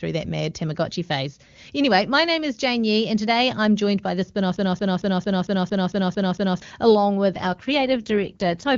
through that mad Tamagotchi phase. Anyway, my name is Jane Yee, and today I'm joined by the Spinoff's along with our creative director, Toby